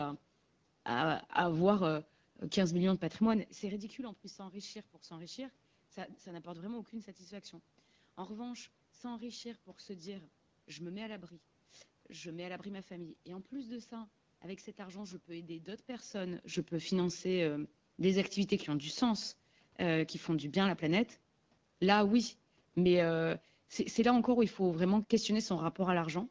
à, avoir 15 euh, millions de patrimoine. C'est ridicule en plus, s'enrichir pour s'enrichir, ça, ça n'apporte vraiment aucune satisfaction. En revanche, s'enrichir pour se dire, je me mets à l'abri, je mets à l'abri ma famille. Et en plus de ça, avec cet argent, je peux aider d'autres personnes, je peux financer euh, des activités qui ont du sens, euh, qui font du bien à la planète. Là, oui, mais euh, c'est là encore où il faut vraiment questionner son rapport à l'argent.